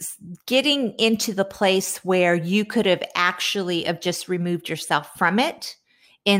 getting into the place where you could have actually have just removed yourself from it